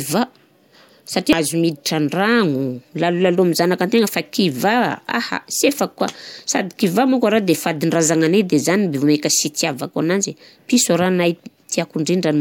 kivà satria mahazo miditra an-dragno, milalôlalô ami zanakan-tegna; kivà, aha! Sy efako ka, sady kivà mônko rô le fadin-drazagnanahy de zany de vômaika sy itiavako ananjy piso ra anahy tiako ndrindra